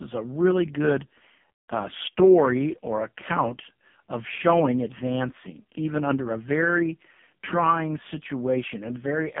is a really good uh, story or account of showing advancing, even under a very trying situation and very